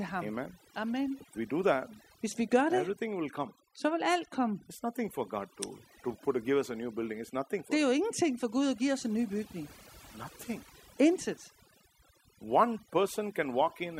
ham. Amen. Amen. If we do that, Hvis vi gør det, everything will come. så vil alt komme. It's nothing for God to, to put, give us a new building. It's nothing for det er jo ingenting for Gud at give os en ny bygning. Nothing. Intet. One person can walk in